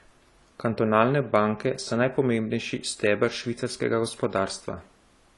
Kantonalne banke so najpomembnejši steber švicarskega gospodarstva.